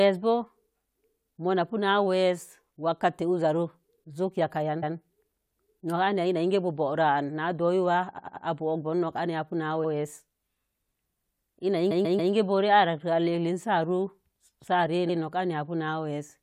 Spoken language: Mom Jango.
weesə boo. mo̱o̱ pina weesə bo̱o̱ wakətə wo̱o̱zare joki yankayan nok an yaa ina inke bo̱o̱ro a'a na wa dowii wa a'a bo̱o̱wubon nok anyan an pi weesa̱ ina ikə pore ara'a kə a puna weesə. a pekii pen si a'a re nok an a'a puna wessə.